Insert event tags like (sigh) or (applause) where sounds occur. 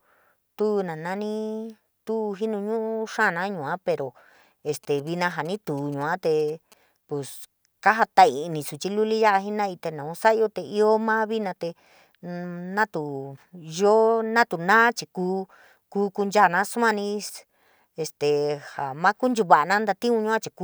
tuu na nanii tuu jinu ñu’uno xaano yua pero este vina jani tuu yua te pues kajataii ini suchi luli ya’a jenaii, te nau sa’ayo te ioo maa vina te (hesitation) natuu yoo, natu naa chii kuu kuu kunchavana ntatiun yua chii